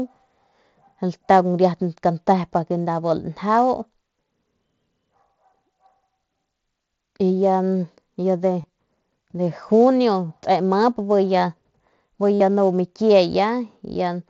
riat kante pa nda njau y ya de junio tse amap ya anu mikie.